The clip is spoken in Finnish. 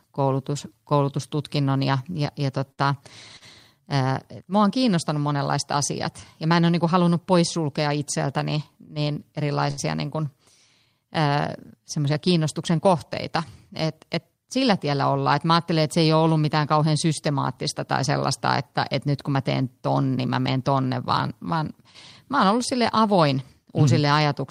johtamiskoulutustutkinnon ja, ja, ja tota, Mua on kiinnostanut monenlaiset asiat ja mä en ole niin kuin halunnut poissulkea itseltäni niin erilaisia niin kuin, semmoisia kiinnostuksen kohteita. Et, et sillä tiellä ollaan. Et mä ajattelen, että se ei ole ollut mitään kauhean systemaattista tai sellaista, että, että nyt kun mä teen ton, niin mä menen tonne, vaan, vaan mä oon ollut sille avoin mhm. uusille mm. ajatuksille